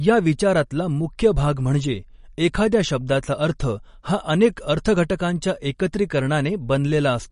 ह्या विचारातला मुख्य भाग म्हणजे एखाद्या शब्दाचा अर्थ हा अनेक अर्थघटकांच्या एकत्रीकरणाने बनलेला असतो.